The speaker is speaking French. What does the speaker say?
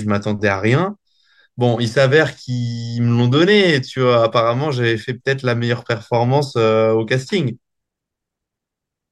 je m'attendais à rien. Bon, il s'avère qu'ils me l'ont donné, tu vois. Apparemment, j'avais fait peut-être la meilleure performance euh, au casting.